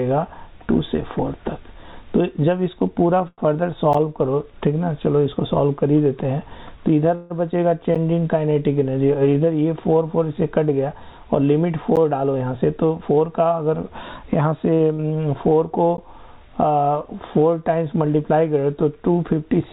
to से four तक तो जब इसको पूरा फर्दर सॉल्व करो ठीक ना चलो इसको सॉल्व कर ही देते हैं तो इधर बचेगा चेंज इन काइनेटिक एनर्जी और इधर ये फोर फोर इसे कट गया और लिमिट फोर डालो यहाँ से तो फोर का अगर यहाँ से फोर हम्म, को फोर टाइम्स मल्टीप्लाई करो तो 256